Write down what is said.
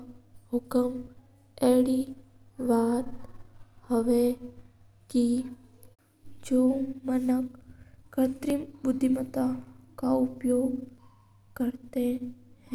हुक्म एडी बात हवा के